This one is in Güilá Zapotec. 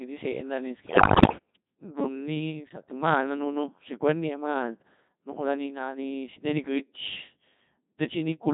queity gyízeny raní zqueá run ni zatíé maal danënu ¿xi cwuen rniá maal? Nurani nani, ztïéneni g'uex techini